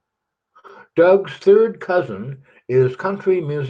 Doug's third cousin is country music